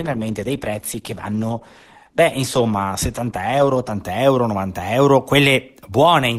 generalmente dei prezzi che vanno, beh, insomma, 70 euro, 80 euro, 90 euro, quelle buone